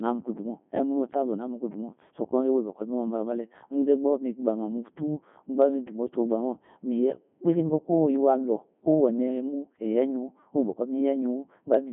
ona mukudu mo emu mi ona nukudu mo sɔkuwo ngu ewo iyi bɔkɔ mi wo mbala mba le, inde gba mi gbama mutu midu mbote ogba mo yni yi é kpiri bo walɔ kwo wode emu eyi enyiwu uwu nokɔ mi ya enyiwu gba mimi